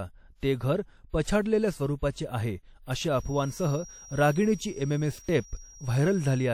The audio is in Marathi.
ते घर पछाडलेल्या स्वरूपाचे आहे अशा अफवांसह रागिणीची एमएमएस टेप व्हायरल झाली